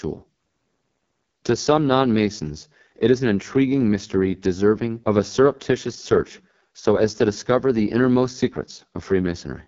ritual. To some non Masons, it is an intriguing mystery deserving of a surreptitious search so as to discover the innermost secrets of Freemasonry.